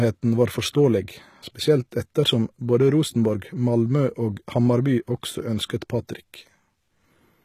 var forståelig , spesielt ettersom både Rosenborg, Malmö og Hammarby også ønsket Patrik.